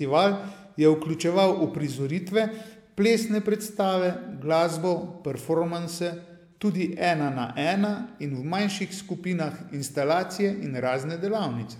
festival je vključeval uprizoritve, plesne predstave, glasbo, performanse, tudi ena na ena in v manjših skupinah, instalacije in razne delavnice.